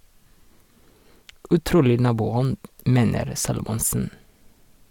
Utrolig naboånd, mener Salomonsen.